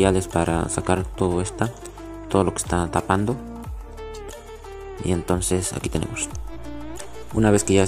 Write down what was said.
para sacar todo esta todo lo que está tapando y entonces aquí tenemos una vez que ya es